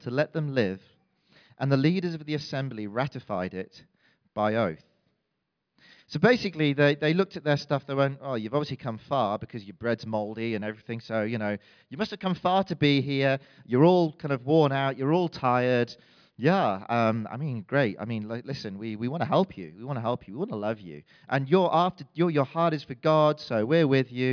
to let them live, and the leaders of the assembly ratified it by oath. So basically, they, they looked at their stuff. They went, Oh, you've obviously come far because your bread's moldy and everything. So, you know, you must have come far to be here. You're all kind of worn out. You're all tired. Yeah, um, I mean, great. I mean, listen, we, we want to help you. We want to help you. We want to love you. And you're after, you your heart is for God, so we're with you.